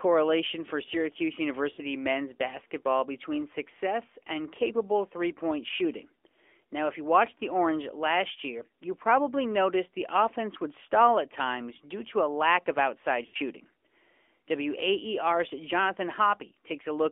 correlation for Syracuse University men's basketball between success and capable three point shooting. Now, if you watched the Orange last year, you probably noticed the offense would stall at times due to a lack of outside shooting. WAER's Jonathon Hoppe takes a look